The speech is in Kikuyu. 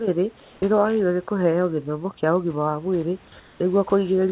Rũrĩrĩ nĩrwagĩrĩirwo nĩ kũheo gĩthomo kĩa ũgima wa mwĩrĩ nĩguo kũrigĩrĩria